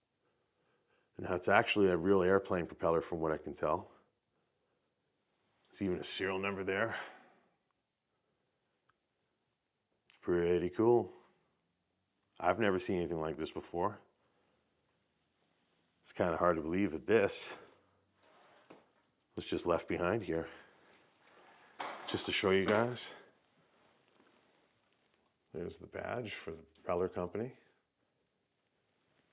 Now it's actually a real airplane propeller from what I can tell. There's even a serial number there. It's pretty cool. I've never seen anything like this before. It's kind of hard to believe that this was just left behind here just to show you guys. There's the badge for the propeller company.